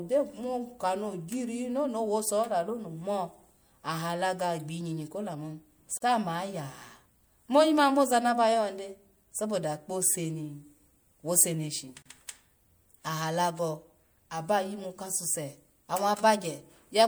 koni ogyiri hilo nomu aha lago kpi vinvinyi kola mu honi moyi mani mozana ba vonide saboda ose ni wuse neshi ni, aba yimu kaswa nawa bagya